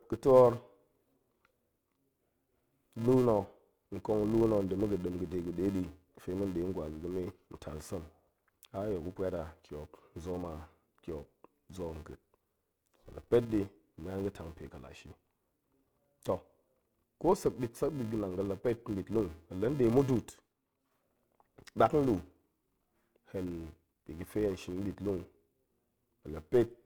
ga̱ toor luu na̱, nkong luu na̱ nda̱ ma̱ ga̱ ɗem ga̱ ɗe ɗi ga̱fe ma̱n nɗe ngwa ga̱ ga̱me ma̱ tal sem, a die gu pa̱at a, ƙiop, nzoom a, ƙiop, nzoom ƙeet, la pet ɗi, nma̱an da̱ tang pe kalashi, toh, ko sek ɓit sek ɓit ga̱nang ga̱ la pet nɓitlung, lan nɗe muduut, mak nluu, hen biga̱fe hen shin nɓitlung, hen la pet,